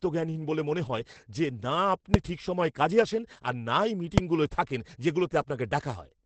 দায়িত্বজ্ঞানহীন বলে মনে হয় যে, না আপনি ঠিক সময় কাজে আসেন আর নাই মিটিংগুলোয় থাকেন যেগুলোতে আপনাকে ডাকা হয়।